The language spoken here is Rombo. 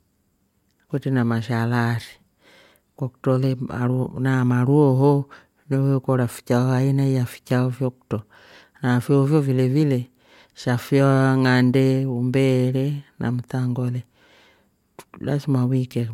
kwetre na mashalaari, kwa kutro le naa maru oohoo neve kora fichao aina ya fichao fyo kutro nafyoo fyoo vile vile shafyaa ng'ande umbeere na mtango le lasma uuikye